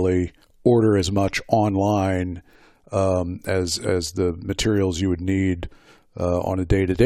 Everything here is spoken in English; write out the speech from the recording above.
order as much online um, as as the materials you would need uh, on a day to day